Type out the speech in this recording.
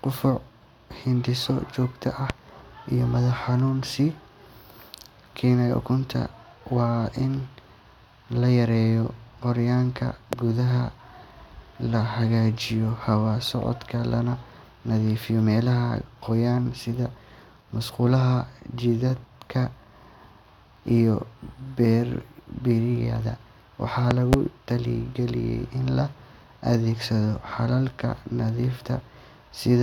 qufac, hindhiso joogto ah iyo madax xanuun. Si loo xakameeyo ukunta, waa in la yareeyo qoyaanka gudaha, la hagaajiyo hawo socodka, lana nadiifiyo meelaha qoyan sida musqulaha, jikada iyo derbiyada. Waxaa lagu taliyay in la adeegsado xalalka nadiifinta sida